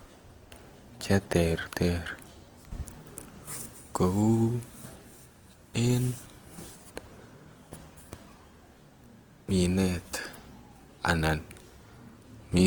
che terter kouu en minet anan